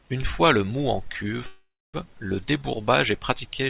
Une fois le moût en cuve, le débourbage est pratiqué